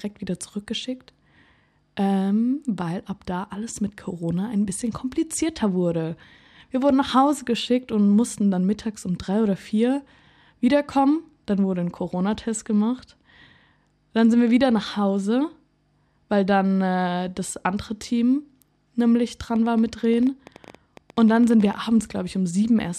direkt wieder zurückgeschickt, ähm, weil ab da alles mit Corona ein bisschen komplizierter wurde. Wir wurden nach Hause geschickt und mussten dann mittags um drei oder vier wiederkommen. Dann wurde ein Corona-Test gemacht. Dann sind wir wieder nach Hause, weil dann äh, das andere Team nämlich dran war mit Drehen. Und dann sind wir abends, glaube ich, um sieben erst